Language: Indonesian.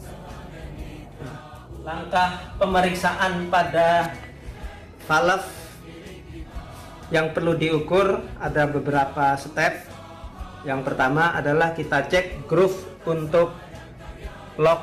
langkah pemeriksaan pada valve yang perlu diukur ada beberapa step yang pertama adalah kita cek groove untuk